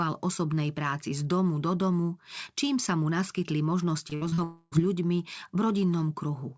osobnej práci z domu do domu, čím sa mu naskytli možnosti rozhovoru ľuďmi v rodinnom kruhu.